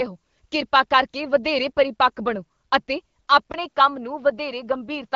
ਹੋ! ਕਿਰਪਾ ਕਰਕੇ ਵਧੇਰੇ ਪਰਿਪੱਕ ਬਣੋ ਅਤੇ ਆਪਣੇ ਕੰਮ ਨੂੰ ਵਧੇਰੇ ਗੰਭੀਰਤਾ